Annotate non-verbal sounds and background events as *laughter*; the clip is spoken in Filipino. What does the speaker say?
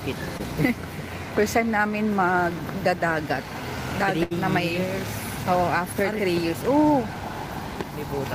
*laughs* first time namin magdadagat dagat na may... Years. Oh, after 3 years. Oh. May butas